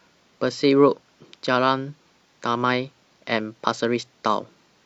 Berkshire Road Jalan Damai and Pasir Ris Town